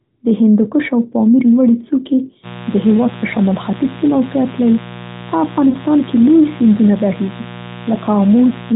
د هندوکش او پامیر لوړې څوکې د هېواد په شمال ختیځ کې موقعیت لري. په افغانستان کې لوی سیندونه بهیږي، لکه آمو